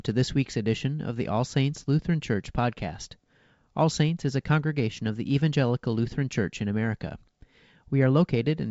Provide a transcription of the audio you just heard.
to this week's edition of the All Saints Lutheran Church podcast. All Saints is a congregation of the Evangelical Lutheran Church in America. We are located in